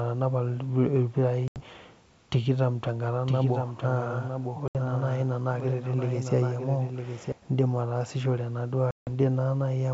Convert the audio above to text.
atanapa irpirai tikitam tenkata nabo naa ore naaa naaji ina naa keitelelek esiai amu indiim ataasishore enaduo aare indiim naa naaji